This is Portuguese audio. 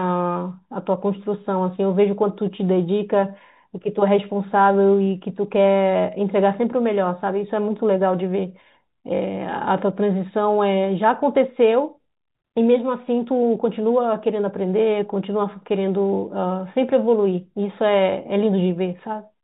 a, a tua construção, assim, eu vejo quanto tu te dedica e que tu é responsável e que tu quer entregar sempre o melhor, sabe? Isso é muito legal de ver. É, a tua transição é, já aconteceu e mesmo assim tu continua querendo aprender, continua querendo ah, sempre evoluir. Isso é, é lindo de ver, sabe?